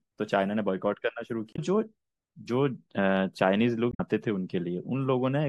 तो चाइना ने बॉयकॉट करना शुरू किया जो जो चाइनीज लोग बनाते थे उनके लिए उन लोगों ने